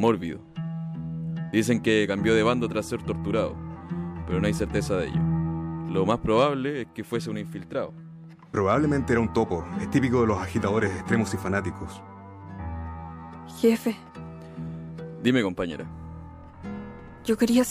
mórbido. Dicen que cambió de bando tras ser torturado, pero no hay certeza de ello. Lo más probable es que fuese un infiltrado. Probablemente era un topo, es típico de los agitadores extremos y fanáticos. Jefe. Dime, compañera. Yo quería